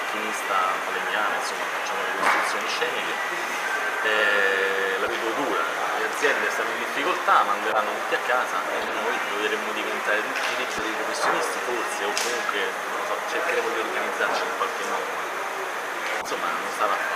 macchinista falegnana, insomma facciamo le costruzioni sceniche, eh, la vedo dura, le aziende stanno in difficoltà, manderanno tutti a casa e noi dovremmo diventare tutti liberi professionisti forse o comunque so, cercheremo di organizzarci in qualche modo. Insomma non sarà